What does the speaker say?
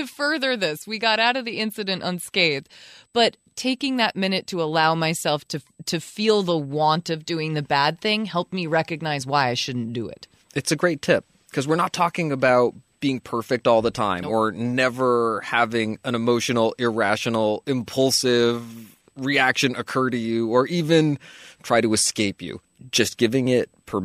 further this. We got out of the incident unscathed. But taking that minute to allow myself to, to feel the want of doing the bad thing helped me recognize why I shouldn't do it. It's a great tip because we're not talking about being perfect all the time nope. or never having an emotional, irrational, impulsive reaction occur to you or even try to escape you just giving it